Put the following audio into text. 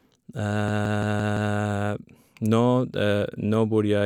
nå Nå bor jeg